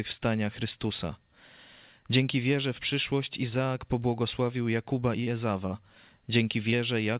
zmartwychwstania Chrystusa. Dzięki wierze w przyszłość Izaak pobłogosławił Jakuba i Ezawa. Dzięki wierze